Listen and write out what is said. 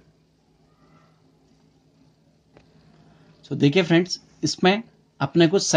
सो देखिए फ्रेंड्स इसमें अपने को